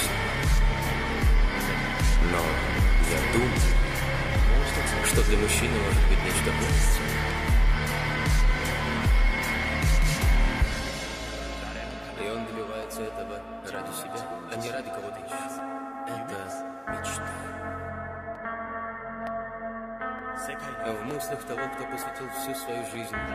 работать это мечта. В мыслях того, кто посвятил всю свою жизнь